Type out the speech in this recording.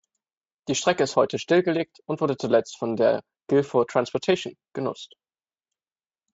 Die Strecke ist heute stillgelegt und wurde zuletzt von der Guilford Transportation genutzt.